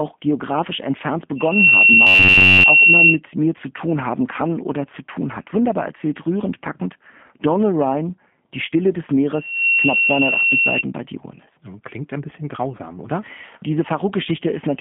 auch geografisch entfernt begonnen haben mag, auch immer mit mir zu tun haben kann oder zu tun hat. Wunderbar erzählt, rührend, packend. Donald Ryan, Die Stille des Meeres, knapp 280 Seiten bei Diurnis. Oh, klingt ein bisschen grausam, oder? Diese Farouk-Geschichte ist